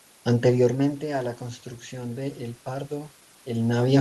Anteriormente a la construcción de El Pardo el Navia